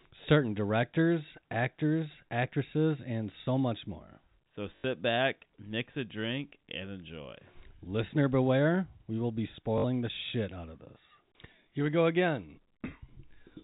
Certain directors, actors, actresses, and so much more. So sit back, mix a drink, and enjoy. Listener beware, we will be spoiling the shit out of this. Here we go again.